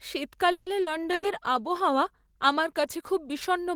শীতকালে লণ্ডনের আবহাওয়া আমার কাছে খুব বিষণ্ণ